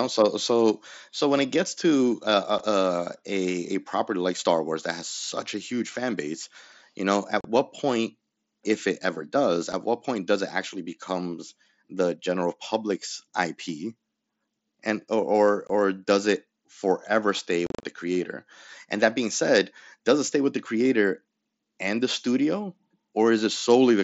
so so so when it gets to uh, uh, uh, a a property like star wars that has such a huge fan base you know at what point if it ever does at what point does it actually becomes the general public's ip and or or does it forever stay with the creator and that being said does it stay with the creator and the studio or is it solely the